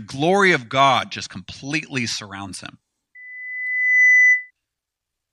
glory of God just completely surrounds him.